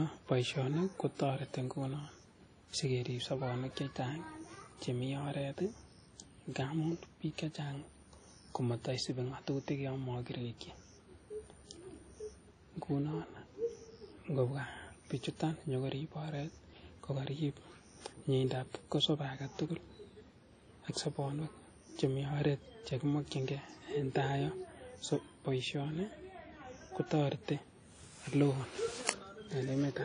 boishoni kotoreti inguno sikerib sobonwek che chang chemii oret tii ingamun bik chechang komotoisibi ngotutik yonmokiriki. Inguno ikobwa bichutok inyokorib oret kokorib miendap kipkosobe agetukul ak sobonuek chemii oret chekimokin gee en tai yon so boishoni kotoreti oleo en emet